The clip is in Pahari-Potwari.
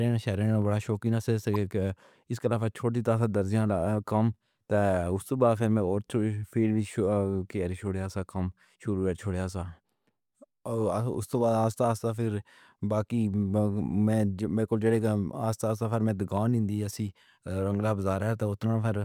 شہراں نے بڑا شوق نئیں کیتا، ایویں چھوڑ دتا سی۔ درجن کم ہو گئے سن، فیر وی کھیݙ چھوڑی سی، کم دی شروعات چھوڑ دتی سی۔ فیر آہستہ آہستہ باقی وچ میگا، آہستہ آہستہ دکان دی۔ رنگلا بازار اے، سو ایں